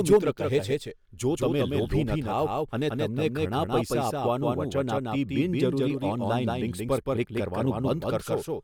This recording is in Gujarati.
બીજો મિત્ર કહે છે, જો તમે લોભી ન થાઓ અને તમને ઘણા પૈસા આપવાનું વચન આપતી બિનજરૂરી ઓનલાઇન લિંક્સ પર ક્લિક કરવાનું બંધ કરશો